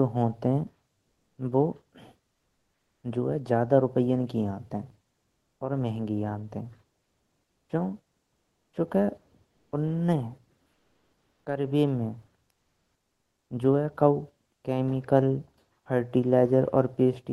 होंतये, बु जो है ज़्यादा रुपये की आंतीये और महंगी आंतीये। चुके उन्हे करवे में काऊ केमिकल फ़र्टिलाइज़र और